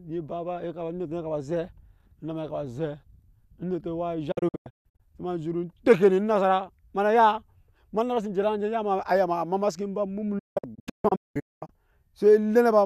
nyiba aika onetɔ eni ka ba zɛ ka zɛ onetɔ waa zhat ove sai ema zhuru teke enasara ema na yaa ema ne gyep sen je ya ayama amma ema se ke ba emu mu na in a re egya sama anek. enge ke ba sai ele ne ba